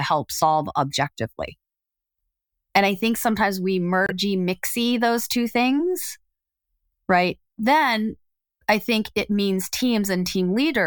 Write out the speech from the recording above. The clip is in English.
help solve objectively. And I think sometimes we mergey mixy those two things, right? Then I think it means teams and team leaders